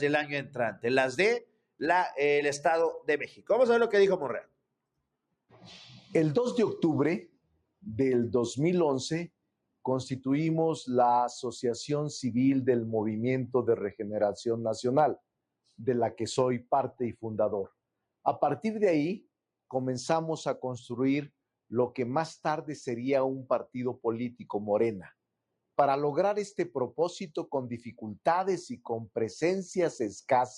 del año entrante, las de la, el Estado de México. Vamos a ver lo que dijo Monreal. El 2 de octubre del 2011 constituimos la Asociación Civil del Movimiento de Regeneración Nacional, de la que soy parte y fundador. A partir de ahí comenzamos a construir lo que más tarde sería un partido político morena. Para lograr este propósito con dificultades y con presencias escasas,